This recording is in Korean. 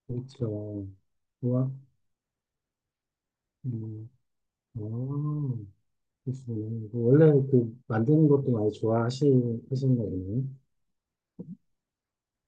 그렇죠. 우와, 음, 아, 그러시군요. 그 원래 그 만드는 것도 많이 좋아하시, 하시는 거군요.